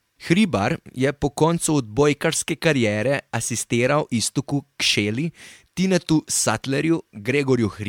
Hribar je po koncu odbojkarske kariere asistiral Iztoku Kšeli, Tinetu Satlerju, Gregorju